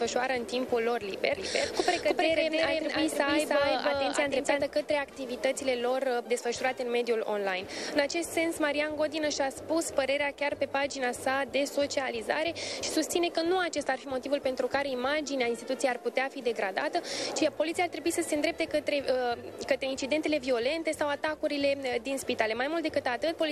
desfășoară în timpul lor liber. Cu precădere ar trebui să aibă atenția îndreptată către activitățile lor desfășurate în mediul online. În acest sens, Marian Godină și-a spus părerea chiar pe pagina sa de socializare și sus susține că nu acesta ar fi motivul pentru care imaginea instituției ar putea fi degradată, ci poliția ar trebui să se îndrepte către, uh, către incidentele violente sau atacurile uh, din spitale. Mai mult decât atât,